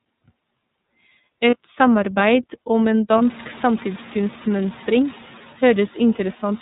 - Et samarbeid om en dansk samtidskunstmønstring høres interessant